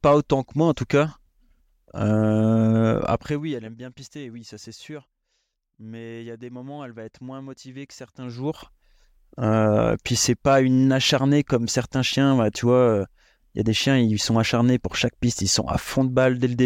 pas autant que moi en tout cas. après, oui, elle aime bien pister, oui, ça c'est sûr. Mais il y a des moments, elle va être moins motivée que certains jours. puis c'est pas une acharnée comme certains chiens, bah, tu vois. Il y a des chiens, ils sont acharnés pour chaque piste, ils sont à fond de balle dès le